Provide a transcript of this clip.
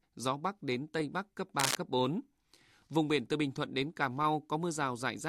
gió Bắc đến Tây Bắc cấp 3, cấp 4. Vùng biển từ Bình Thuận đến Cà Mau có mưa rào rải